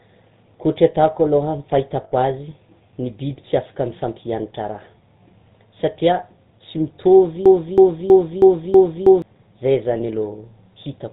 Koa ohatry atako alôha, ny fahitako azy, ny biby tsy afaka mifampianatra raha, satria tsy mitôvy zay zany alôha hitako.